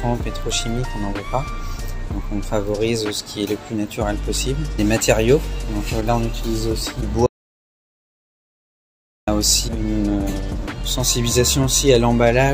pétrochimiques, on n'en veut pas. Donc on favorise ce qui est le plus naturel possible. Les matériaux, donc euh, là on utilise aussi du bois a aussi une euh, sensibilisation aussi à l'emballage